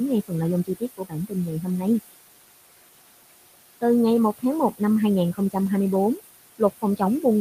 nghe phần nội dung chi tiết của bản tin ngày hôm nay. Từ ngày 1 tháng 1 năm 2024, luật phòng chống buôn